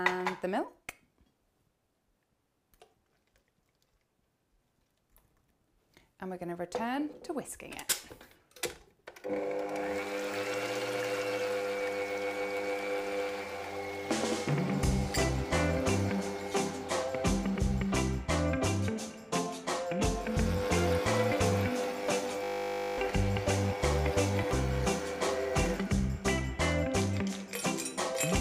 And the milk. And we're going to return to whisking it.